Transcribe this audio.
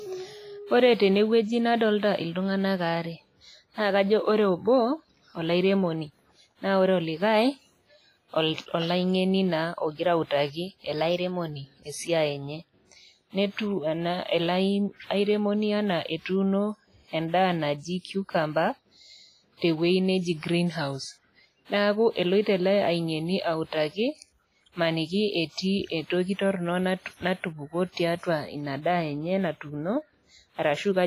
Ore tenewueji nadolta iltung'anak aare naa kajo ore obo olairemoni naa ore olikae naa ol olaing'eni naa ogirae autaki ele airemoni esiai enye netu ena ele airemoni anaa etuuno endaa naji cucumber tewueji neji greenhouse naku eloito ele aing'eni autaki maniki etii entoki torrono natupukuo tiatua ina daa enye natuno arashu